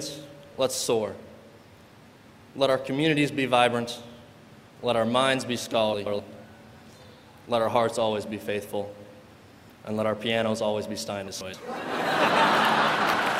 let's soar. Let our communities be vibrant. Let our minds be scholarly. Let our hearts always be faithful and let our pianos always be Steinways.